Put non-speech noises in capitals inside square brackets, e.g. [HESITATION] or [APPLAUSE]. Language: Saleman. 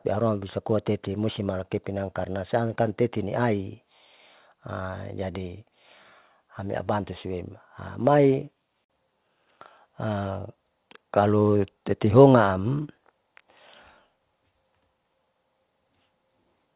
aharuma bisakoa tet, musti malakepinam karna siam kan teteniai [HESITATION] jadi ami abantusiuem [HESITATION] mai [HESITATION] kalo tethongaam